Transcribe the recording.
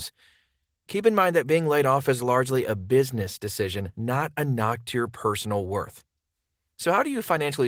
Keep in mind that being laid off is largely a business decision, not a knock to your personal worth. So, how do you financially